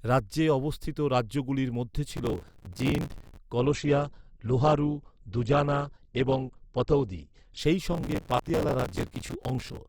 রাজ্যে অবস্থিত রাজ্যগুলির মধ্যে ছিল জিন্দ, কলসিয়া, লোহারু, দুজানা এবং পতৌদি, সেই সঙ্গে পাতিয়ালা রাজ্যের কিছু অংশ।